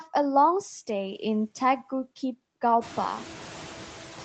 a long stay in Tegucigalpa